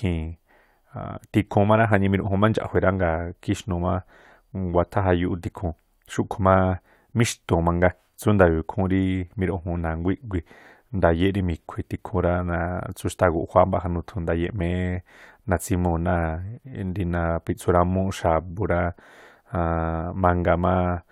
ikhii̱n, tikhuu má rá jañii̱ miruꞌjun má indxa̱jue̱ ngaa̱ kixnuu máá nguáthá jayuuꞌ ú tikhuu̱n. ꞌxúꞌkhu̱ má míxtu̱u̱n mangaa tsú nadayo̱o̱ ikhúún rí na̱nguá iꞌguii̱, ndayéꞌ rí mi̱khui̱ e̱tha̱ ikhúún ráá tsú xtáa̱ guꞌjuáá mba̱ꞌja nuthu, ndayéꞌ mééꞌ, natsimuu̱ náa̱ napi̱tsu rámúúꞌ xa̱bu̱ rá, mangaa má